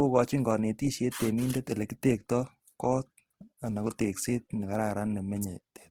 komochin konetishet temindet. Olekitekto kot anan ko tekset nekararan olemenye teta